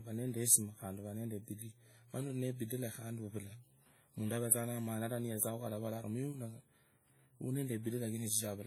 vane eshima vane bidi ata nuvuka mantu ulenza niakhuvu rera ari wune ebidi lakini